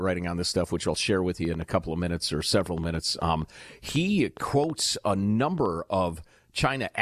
writing on this stuff, which I'll share with you in a couple of minutes or several minutes. Um, he quotes a number of China